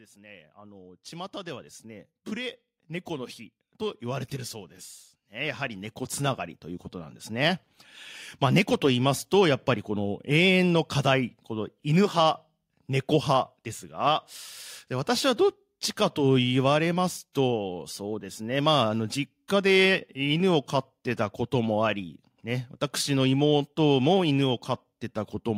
ですね、あの、巷ではですね、プレ猫の日と言われてるそうです。ね、やはり猫つながりということなんですね。まあ猫と言いますと、やっぱりこの永遠の課題、この犬派、猫派ですが、で私はどっちかと言われますと、そうですね、まああの実家で犬を飼ってたこともあり、ね、私の妹も犬を飼ってたこと